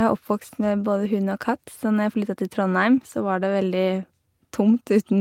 er oppvokst med både hund og katt, så når jeg flytta til Trondheim så var det veldig tungt uten